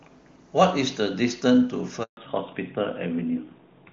What IS The distance to First Hospital Avenue